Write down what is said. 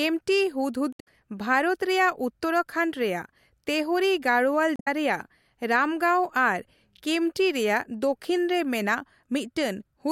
ᱠᱮᱢᱯᱴᱤ ᱦᱩᱫᱽᱦᱩᱫᱤ ᱵᱷᱟᱨᱚᱛ ᱨᱮᱭᱟᱜ ᱩᱛᱛᱚᱨᱟᱠᱷᱚᱱᱰ ᱨᱮᱭᱟᱜ ᱛᱮᱦᱚᱨᱤ ᱜᱟᱲᱳᱣᱟᱞ ᱨᱮᱭᱟᱜ ᱨᱟᱢᱽᱜᱟᱶ ᱟᱨ ᱠᱮᱢᱯᱴᱤ ᱨᱮᱭᱟᱜ ᱫᱚᱠᱷᱤᱱ ᱨᱮ ᱢᱮᱱᱟᱜ ᱢᱤᱫᱴᱮᱱ